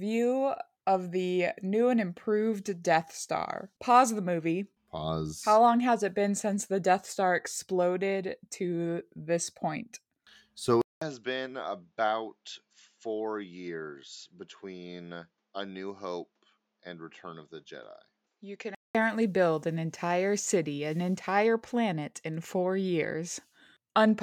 view of the new and improved Death Star. Pause the movie. Pause. How long has it been since the Death Star exploded to this point? So it has been about four years between A New Hope and Return of the Jedi. You can apparently build an entire city, an entire planet in four years. Unpause